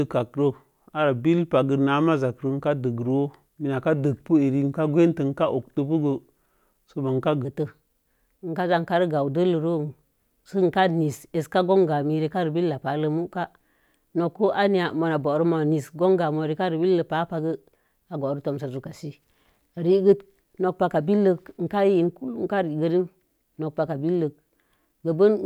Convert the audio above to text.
araə bill pagən nə mazak kə. i kə dəre, i na kə dəkəpuirə, i kə gintə kə, mii nəkə o̱tokə. Somoi ikə sə ikə gəte dəllə ro̱o̱nə. Sə ikə nəce éceka go̱o̱ka mii reka bill pa, nok ko ənya maboro. Ma nacee ekə gonka mo̱o̱ rəka re bill pa pakə. Iboro tomsa zooka se, reekə nok papka kə billəl, n kə ii in no̱k paka billək. Gəben